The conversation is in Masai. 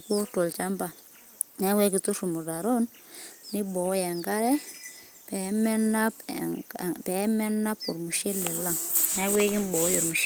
tolchamba, niaku ekitur ilmutaron niboyo enkare, pemenap pemenap olmushele lang, niaku ekiboyo